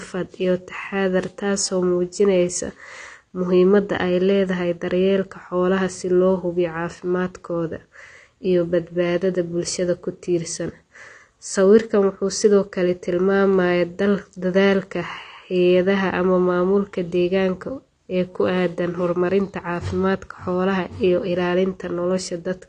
xirfad iyo taxadar taas oo mujineyso muhiimada aay ledahay daryeelka xoolaha si loo hubiyo cafimaadkooda, iyo badbaadada bulshada kutiirsan, sawiirkaan wuxuu sido kale tilmaamaha dagaalka haayadaha ama maamulka deeganka ee ku aadan hor marinta cafimaadka xoolaha iyo ilaalinta nolosha dadka